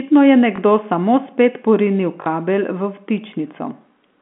je nekdo samo spet porinil kabel v vtičnico.